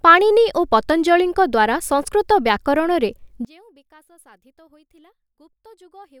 ପାଣିନୀ ଓ ପତଞ୍ଜଳୀଙ୍କ ଦ୍ଵାରା ସଂସ୍କୃତ ବ୍ୟାକରଣରେ ଯେଉଁ ବିକାଶ ସାଧିତ ହୋଇଥିଲା ଗୁପ୍ତଯୁଗ